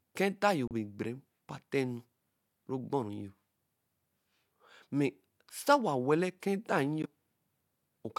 ɛka eta yo be egbere mpata enu nɛ ɔgbɔru yo. Mẹ se owa wala ɛka eta yo. oka